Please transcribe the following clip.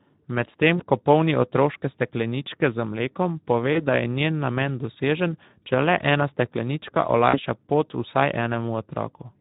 Medtem ko polni otroške stekleničke z mlekom, pove, da je njen namen dosežen, če le ena steklenička olajša pot vsaj enemu otroku.